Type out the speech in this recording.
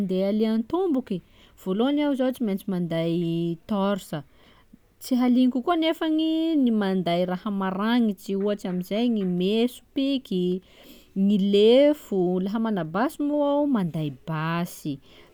handeha aleha an-tomboky, vôlohany aho izao tsy maintsy manday torche, tsy halignoko koa anefa gny manday raha maragnitsy, ohatsy amzay: gny meso, piky, gny lefo, laha mana basy moa aho manday basy.